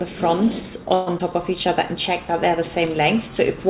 the fronts on top of each other and check that they're the same length so if